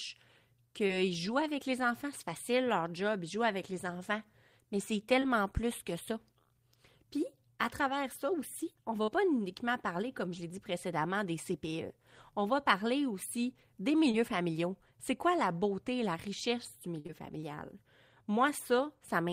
qu'ils jouent avec les enfants, c'est facile leur job, ils jouent avec les enfants mais c'est tellement plus que ça. Puis, à travers ça aussi, on va pas uniquement parler, comme je l'ai dit précédemment, des CPE. On va parler aussi des milieux familiaux. C'est quoi la beauté et la richesse du milieu familial? Moi, ça, ça